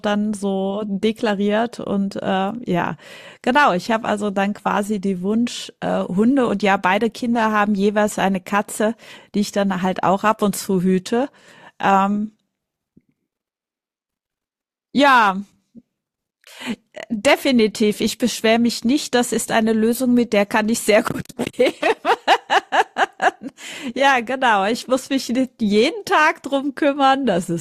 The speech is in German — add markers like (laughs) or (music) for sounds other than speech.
dann so deklariert. Und äh, ja, genau, ich habe also dann quasi die Wunsch, äh, Hunde und ja, beide Kinder haben jeweils eine Katze, die ich dann halt auch ab und zu hüte. Ähm, ja, definitiv. Ich beschwere mich nicht. Das ist eine Lösung, mit der kann ich sehr gut (laughs) leben. Ja, genau. Ich muss mich nicht jeden Tag drum kümmern. Das ist